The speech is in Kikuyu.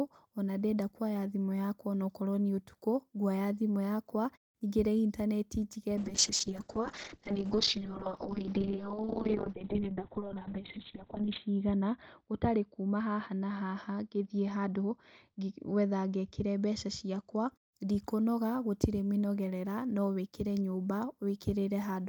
ona ndenda kuoya thimũ yakwa o nakrowo nĩ ũtukũ, nguoya thimũ yakwa, nyingĩre intaneti njige mbeca ciakwa, na nĩ ngũcirora o hĩndĩ ĩrĩa yothe ndenda kũrora mbeca ciakwa nĩ cigana, gũtarĩ kuma haha na haha ngĩthiĩ handũ, gwetha ngekĩre mbeca ciakwa. Ndikũnoga, gũtirĩ mĩnogerera, no wĩkĩre nyũmba, wĩkĩrĩre handũ